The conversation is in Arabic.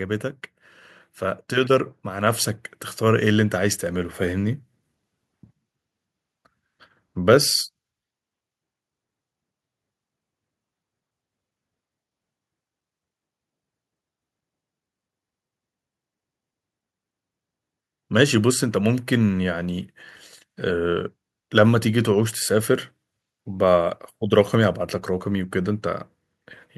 عجبتك فتقدر مع نفسك تختار ايه اللي انت عايز تعمله فاهمني بس ماشي بص انت ممكن يعني أه لما تيجي تعوز تسافر باخد رقمي هبعت لك رقمي وكده انت